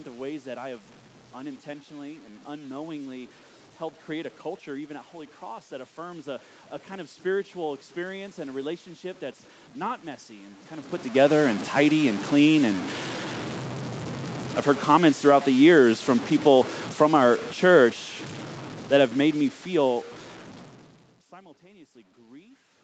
of ways that I have unintentionally and unknowingly helped create a culture, even at Holy Cross, that affirms a, a kind of spiritual experience and a relationship that's not messy and kind of put together and tidy and clean. And I've heard comments throughout the years from people from our church that have made me feel simultaneously grief